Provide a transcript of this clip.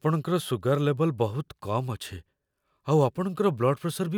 ଆପଣଙ୍କର ସୁଗାର ଲେବଲ୍ ବହୁତ କମ୍ ଅଛି, ଆଉ ଆପଣଙ୍କ ବ୍ଲଡ଼୍ ପ୍ରେସର